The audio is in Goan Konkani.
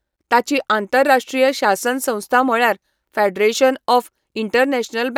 ताची आंतरराश्ट्रीय शासन संस्था म्हळ्यार 'फेडरेशन ऑफ इंटरनॅशनल